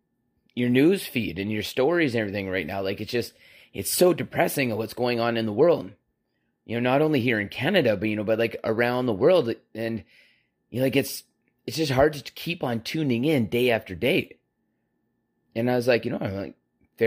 your news feed and your stories and everything right now. Like it's just it's so depressing of what's going on in the world. You know, not only here in Canada, but you know, but like around the world and you know, like it's it's just hard to keep on tuning in day after day. And I was like, you know, I'm like, fair